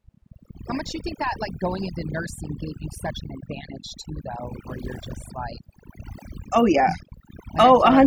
How much do you think that like going into nursing gave you such an advantage too, though, where you're just like, oh yeah, like, oh hundred